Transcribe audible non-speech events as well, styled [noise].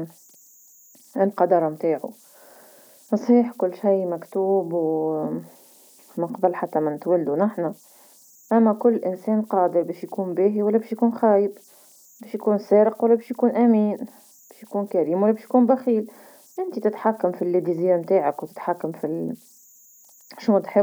[hesitation] القدر متاعو، صحيح كل شي مكتوب [hesitation] من قبل حتى ما نتولدو نحنا، أما كل إنسان قادر باش يكون باهي ولا باش يكون خايب، باش يكون سارق ولا باش يكون أمين. باش يكون شكون بخيل؟ أنت تتحكم في صفات نتاعك وتتحكم في شنوا